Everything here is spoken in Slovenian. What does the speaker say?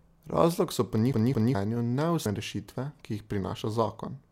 Razlog so po njihovem mnenju neustrezne rešitve, ki jih prinaša zakon.